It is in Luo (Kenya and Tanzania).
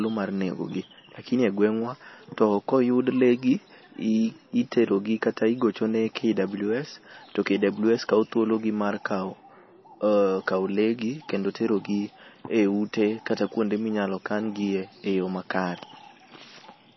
mar nego gi, lakini e gweng'wa koyud lee gi, itero gi kata igocho ne KWS to KWS kawo thuologi mar kawo, kawo lee gi kendo terogi e ute kata kwonde minyalo kan giye makare.